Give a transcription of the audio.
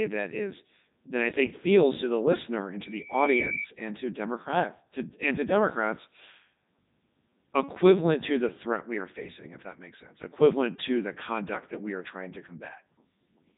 that is that i think feels to the listener and to the audience and to democrats to and to democrats equivalent to the threat we are facing, if that makes sense, equivalent to the conduct that we are trying to combat.